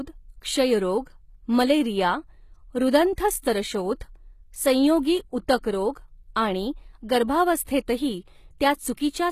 क्षयरोग, मलेरिया, ह्रदंथस्तरशोथ, संयोगी ऊतक रोग आणि गर्भावस्थेतही त्या चुकीच्या